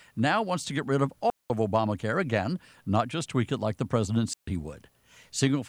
now wants to get rid of all of Obamacare again, not just tweak it like the president he would. Single